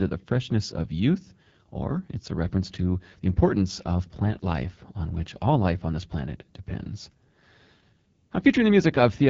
the freshness of youth or it's a reference to the importance of plant life on which all life on this planet depends. I'm featuring the music of Thea